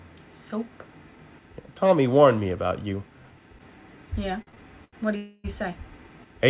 Soap. Tommy warned me about you. Yeah. What do you say? He